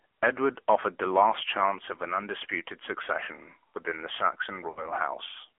Edward offered the last chance of an undisputed succession within the Saxon royal house.